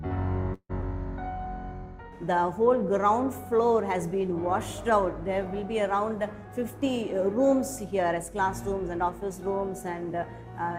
The whole ground floor has been washed out. There will be around 50 uh, rooms here as classrooms and office rooms and uh, uh,